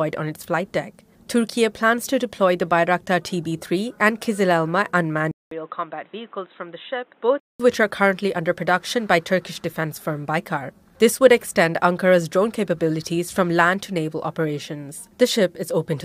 on its flight deck. Turkey plans to deploy the Bayraktar TB3 and Kizil unmanned aerial combat vehicles from the ship, both of which are currently under production by Turkish defense firm Baykar. This would extend Ankara's drone capabilities from land to naval operations. The ship is open to